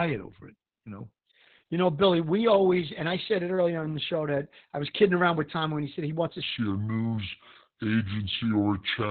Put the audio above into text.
riot over it, you know. You know, Billy, we always, and I said it earlier in the show that I was kidding around with Tom when he said he wants to see a news agency or a channel